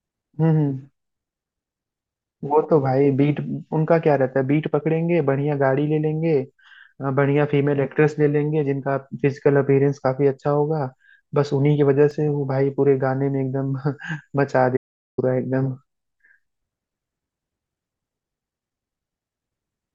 हम्म हम्म। वो तो भाई बीट उनका क्या रहता है बीट पकड़ेंगे बढ़िया गाड़ी ले लेंगे अ, बढ़िया फीमेल एक्ट्रेस ले लेंगे जिनका फिजिकल अपीयरेंस काफी अच्छा होगा बस उन्हीं की वजह से वो भाई पूरे गाने में एकदम मचा पूरा एकदम